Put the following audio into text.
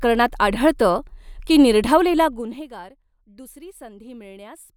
प्रकरणात आढळतं की निर्ढावलेला गुन्हेगार दुसरी संधी मिळण्यास